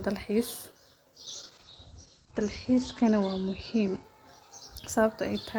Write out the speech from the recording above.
dalxiis, dalxiiskana waa muhim ,sababto ay tahay